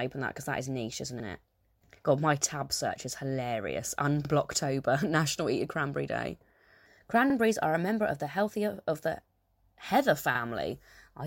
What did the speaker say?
open that because that is niche, isn't it? God, my tab search is hilarious. Unblocktober, National Eat a Cranberry Day. Cranberries are a member of the healthier of the heather family. I